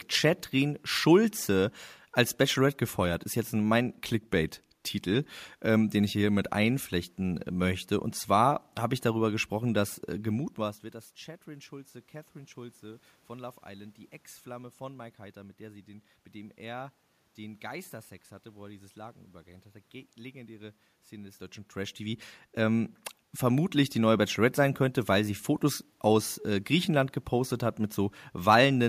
Chatrin Schulze als Bachelorette gefeuert ist jetzt mein Clickbait Titel, ähm, den ich hier mit einflechten möchte. Und zwar habe ich darüber gesprochen, dass äh, gemutmaßt wird, dass Chatrin Schulze, Catherine Schulze von Love Island, die Ex-Flamme von Mike Heiter, mit der sie den, mit dem er den Geistersex hatte, wo er dieses Laken übergehängt hatte, legendäre Szene des deutschen Trash-TV, ähm, vermutlich die neue Bachelorette sein könnte, weil sie Fotos aus äh, Griechenland gepostet hat mit so wallenden